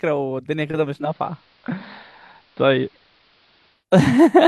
والدنيا كده مش نافعه طيب